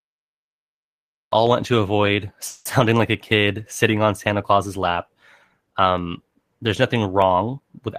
all want to avoid sounding like a kid sitting on Santa Claus's lap. Um, there's nothing wrong with